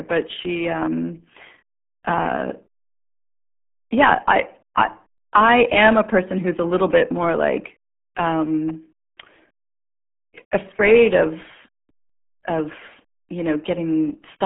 but she um uh yeah i i i am a person who's a little bit more like um afraid of of you know getting stuck